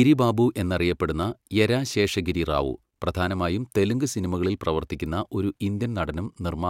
ഗിരി ബാബു എന്നറിയപ്പെടുന്ന യെരാ ശേഷഗിരി റാവു, പ്രധാനമായും തെലുങ്ക് സിനിമകളിൽ പ്രവർത്തിക്കുന്ന ഒരു ഇന്ത്യൻ നടനും